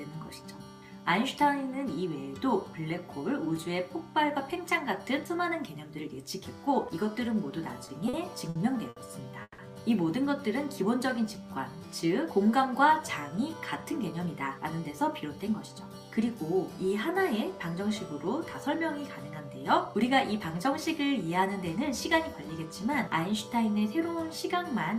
되는 것이죠. 아인슈타인은 이외에도 블랙홀, 우주의 폭발과 팽창 같은 수많은 개념들을 예측했고 이것들은 모두 나중에 증명되었습니다. 이 모든 것들은 기본적인 직관, 즉 공감과 장이 같은 개념이다 라는 데서 비롯된 것이죠. 그리고 이 하나의 방정식으로 다 설명이 가능한데요. 우리가 이 방정식을 이해하는 데는 시간이 걸리겠지만 아인슈타인의 새로운 시각만